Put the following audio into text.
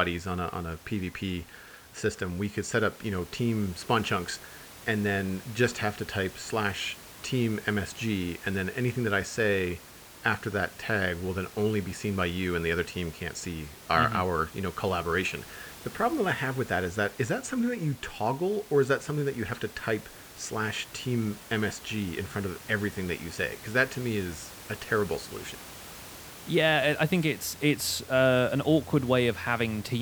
buddies on a on a PvP system, we could set up, you know, team spawn chunks and then just have to type slash team MSG. And then anything that I say after that tag will then only be seen by you and the other team can't see our, mm-hmm. our you know collaboration the problem that i have with that is that is that something that you toggle or is that something that you have to type slash team msg in front of everything that you say because that to me is a terrible solution yeah i think it's it's uh, an awkward way of having team